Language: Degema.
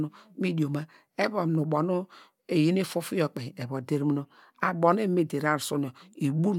nu mi dioma evon munu ubo nu iyin na ifufuyo kpeyi eva der munu, abo nu eva me der arusun yor ibin